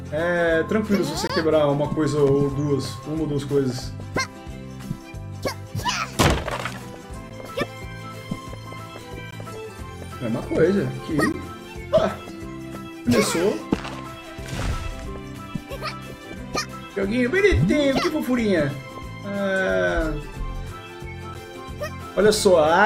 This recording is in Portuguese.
É tranquilo se você quebrar uma coisa ou duas, uma ou duas coisas. É uma coisa que... Ah, começou. Joguinho bonitinho, que tipo fofurinha. Ah... Olha só, a